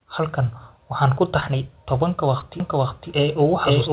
Halkan, waxaan ku taxnay tobanka waqti ee ugu xusuusta badan.